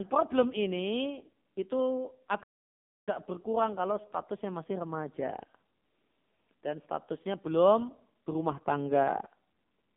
problem ini itu agak berkurang kalau statusnya masih remaja dan statusnya belum berumah tangga.